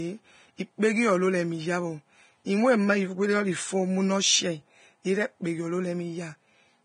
ikpegioro remiyawo imoi ema wereri foamu norshie rorekpegiororemiya